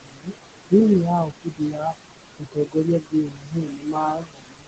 thĩinĩ ya obithi ya mũtongoria Guen Hye nĩmararorwa mũno